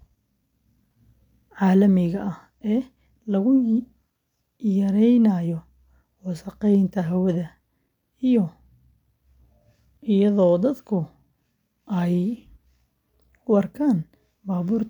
caalamiga ah ee lagu yaraynayo wasakheynta hawada, iyadoo dadku ay u arkaan baabuurta